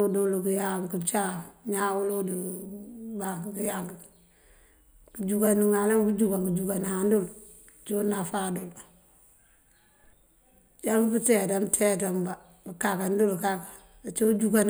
dël këëyank uncáam, iñaan wëlu dí bank këëyank. Mëëŋalëba pëënjunkanan këënjunkanan dël, cíwun náfá dël. Mëëyank pëënţeenţ, amëënţeenţ ambá këënkáankan dël kak. Ací unjunkëënani